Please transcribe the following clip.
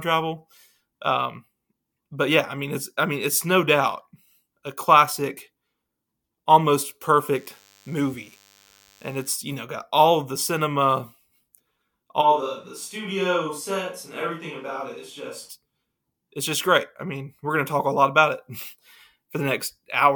travel. Um, but yeah, I mean, it's I mean, it's no doubt a classic almost perfect movie. And it's, you know, got all of the cinema, all the the studio sets and everything about it. It's just it's just great. I mean, we're going to talk a lot about it for the next hour